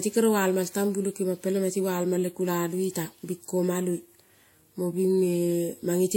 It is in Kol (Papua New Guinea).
kere valmal tang bulokimang peleng maeti val mal le kula luiei tang bing komaloi mo binge mangeti